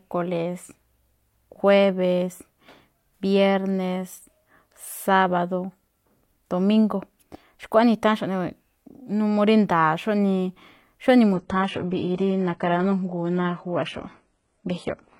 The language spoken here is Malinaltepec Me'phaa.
miérkule̱s, juebe̱s, biérnes, sába̱do̱, domíngo̱. Xkuaꞌnii i̱tha̱ánxo̱ꞌ rí me̱ꞌpha̱. N uu rí nda̱a̱ xó xó ne mu̱tháánxo̱ꞌ mbiꞌi rí na̱ka̱ ranújngoo ná júwa̱ꞌxo̱ꞌ, ge̱jioꞌ.